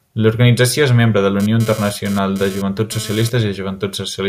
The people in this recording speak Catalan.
L'organització és membre de la Unió Internacional de Joventuts Socialistes i Joventuts